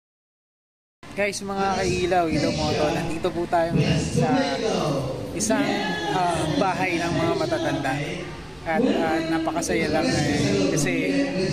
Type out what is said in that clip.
Guys, mga kailaw, ilaw moto, nandito po tayo ngayon sa isang uh, bahay ng mga matatanda. At uh, napakasaya lang eh, kasi